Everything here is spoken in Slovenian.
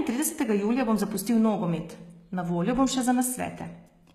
Enaintridesetega julija bom zapustil nogomet, na voljo bom še za nasvete.